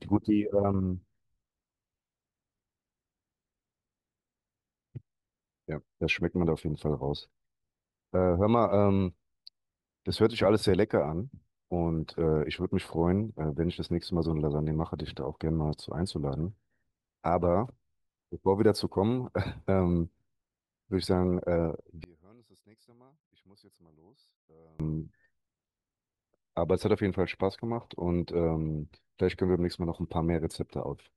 die- gut, die, ähm, ja, das schmeckt man da auf jeden Fall raus. Äh, hör mal, ähm, Das hört sich alles sehr lecker an und äh, ich würde mich freuen, äh, wenn ich das nächste Mal so eine Lasagne mache, dich da auch gerne mal zu einzuladen. Aber bevor wir dazu kommen, ähm, würde ich sagen, äh, wir hören uns das nächste Mal. Ich muss jetzt mal los. Ähm, aber es hat auf jeden Fall Spaß gemacht und ähm, vielleicht können wir beim nächsten Mal noch ein paar mehr Rezepte au-